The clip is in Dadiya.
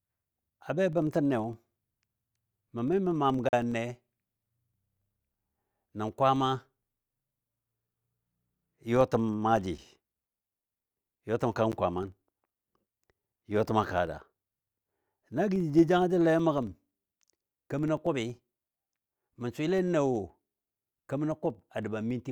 A be bəmtənneyo, mə mi mə maam ganle nən Kwaama yɔtəm maaji, yɔtəm kan kwaaman, yɔtəm a kaa daa. Na gɔ jə jou jangajəngle mə gəm kemənɔ kʊbi, mə swɨlen na wo kemənɔ kʊb a bəla minti